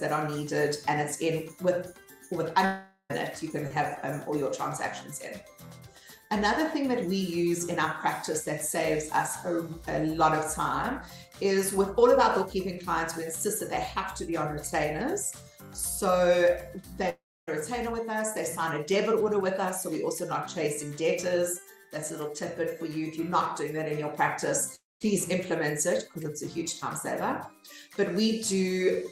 that are needed, and it's in with with minute. You can have um, all your transactions in. Another thing that we use in our practice that saves us a, a, lot of time is with all of our bookkeeping clients, we insist that they have to be on retainers. So they a retainer with us, they sign a debit order with us, so we're also not chasing debtors. That's a little tidbit for you if you're not doing that in your practice. Please implement it because it's a huge time saver. But we do